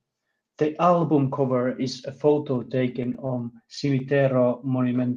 The album cover is a photo taken on Cimitero Monumentale